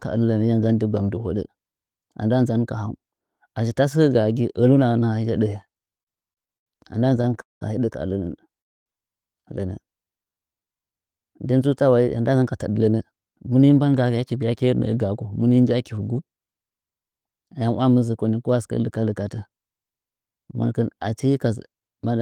ka ɚlɚ nɚ hɨya nza dɨgbam dɨhoɗa anda nzan a han ahichi tasɚ sɚɚ gaa gɨi a ndɨɗa ha hɨya ɗɚhɚ andaa nzan ka’ha hiɗɚ ka lenɚ nden tsu ta wai hɨya nzan ka taɗɚ lɚnɚ muni bangaa yake yake nɚɚ gaa ku mini nji a tivgu ayam iwamɚm monkɨn achi hika